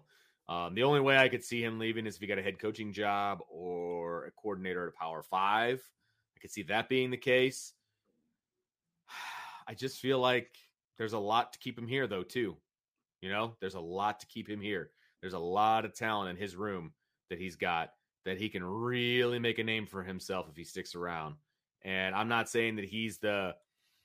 Um, the only way I could see him leaving is if he got a head coaching job or a coordinator at a Power Five. I could see that being the case. I just feel like there's a lot to keep him here, though, too. You know, there's a lot to keep him here. There's a lot of talent in his room that he's got that he can really make a name for himself if he sticks around. And I'm not saying that he's the,